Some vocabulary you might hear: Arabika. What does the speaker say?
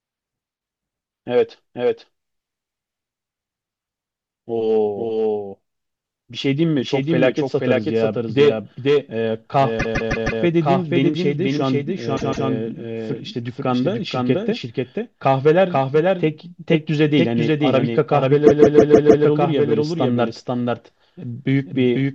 evet. Oo, bir şey diyeyim mi? Çok felaket satarız ya. Bir de e, kahve dediğim benim şeyde şu an e, fır- işte dükkanda şirkette Kahveler tek tek düze değil. Hani Arabika kahveler olur ya böyle standart büyük bir